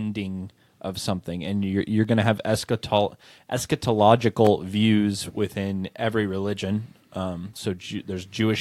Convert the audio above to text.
ending of something, and you're you're going to have eschatol- eschatological views within every religion. Um, so Ju- there's Jewish